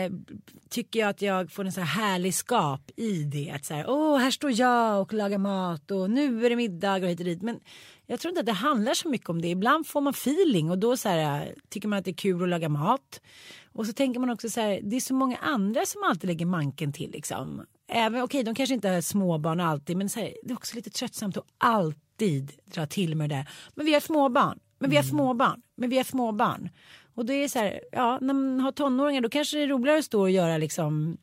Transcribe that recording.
tycker jag att jag får en så här härlig skap i det. Att så här, åh, här står jag och lagar mat och nu är det middag och hit och dit. Men jag tror inte att det handlar så mycket om det. Ibland får man feeling och då så här, eh, tycker man att det är kul att laga mat. Och så tänker man också så här, det är så många andra som alltid lägger manken till liksom. okej, okay, de kanske inte har småbarn alltid, men så här, det är också lite tröttsamt att alltid dra till med det där. Men vi har småbarn, men vi har mm. småbarn, men vi har småbarn. Och då är det så här, ja, när man har tonåringar då kanske det är roligare att stå och göra liksom